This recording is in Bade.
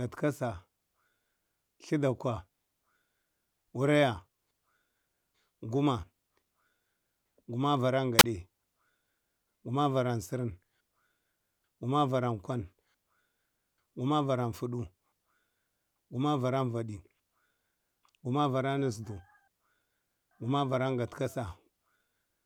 gatkasa, tlaɗakwa, wuraya, guma, guma avaran gəde, guma avaran səran, guma avaran kwan, guma avaran fudu, guma avaran vədi, guma avaran zsdu, guma avaan gatkasa,